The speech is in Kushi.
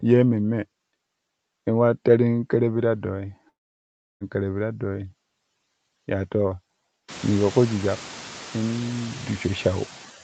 ye memme in wa terin kerebi ti ta dooi kereb ti ta dooi ya too nigo ku jujak in dussho shau